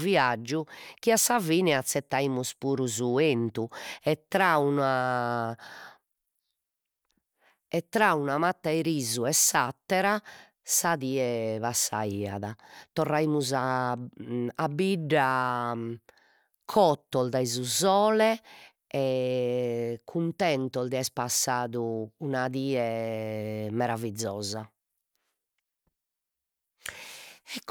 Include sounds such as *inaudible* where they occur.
viaggiu chi a sa fine azzettaimus puru su 'entu e tra una e tra una matta 'e risu e s'attera sa die passaiat, torraimus a *hesitation* a bidda *hesitation* cottos dai su sole e cuntentos de aer passadu una die meravizosa e